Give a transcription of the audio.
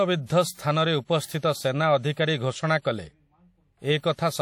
କ୍ରୁଶବିଦ୍ଧ ସ୍ଥାନରେ ଉପସ୍ଥିତ ସେନା ଅଧିକାରୀ ଘୋଷଣା କଲେ, 'ଏ କଥା